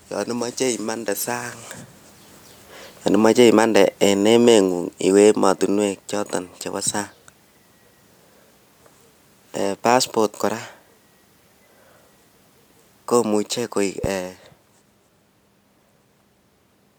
yon imoche imande sang yon imoche imande en emengu'ng iwe choton emotinwek chebo sang, passport kora komuche koik eeh